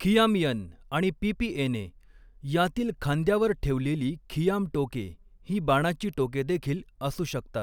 खियामियन आणि पीपीएनए यांतील खांद्यावर ठेवलेली खियाम टोके ही बाणाची टोके देखील असू शकतात.